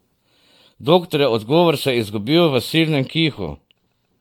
Doktorjev odgovor se je izgubil v silnem kihu.